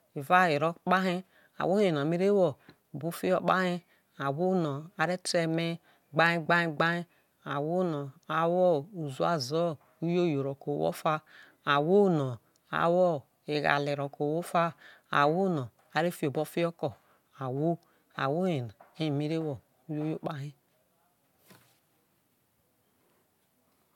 evawero kpahe ahwo ye na mere wo obo̠ ufiho kpahe ahwo no̠ ere̠ ta e̠me gbae gbae gbae ahwo no̠ awo uzuazo uyoyo ro̠ ke̠ ahwo ofa ahwo no̠ awo eghale ro̠ke̠ ahwo fa, ahwo no̠ are fi obo fioho ro̠ke ahwo ahwo ahwo yo na mere wo uyoyo kpahe